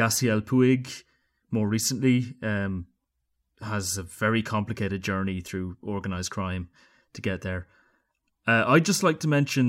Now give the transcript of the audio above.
Yasiel Puig, more recently, um, has a very complicated journey through organized crime to get there. Uh, I'd just like to mention